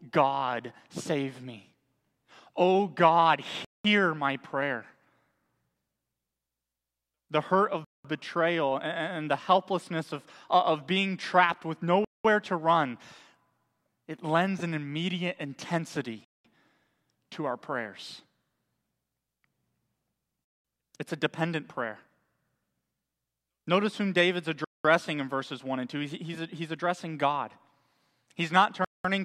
God, save me. Oh God, hear my prayer. The hurt of betrayal and the helplessness of, uh, of being trapped with nowhere to run, it lends an immediate intensity to our prayers. It's a dependent prayer. Notice whom David's addressing in verses 1 and 2. He's, he's, he's addressing God. He's not turning